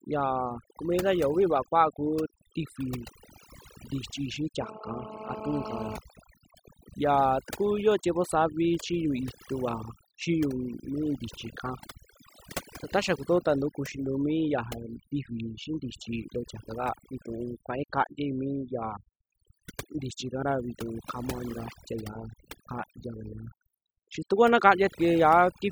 Yaa comida yaa uuvi vaa kua'a kuu ntifi, ntichii xii xia'aka atún kava xiaa takuu xioo tiempo savii chiiyu ikatuva, chiiyu mi ntichii ka, ta ta xaa kutoo tantu kuxintu mii ya ntifi xii ntichii loo tia'aka ka, vituu kuai kantiai yaa ntichi kara, vituu kama ntikatiaia kaantiavaia, chi tukuu na kantiatukuia